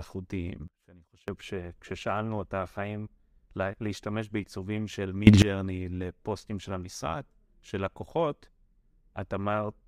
המלאכותיים, שאני חושב שכששאלנו אותה, האם להשתמש בעיצובים של מידג'רני לפוסטים של המשרד, של לקוחות, את אמרת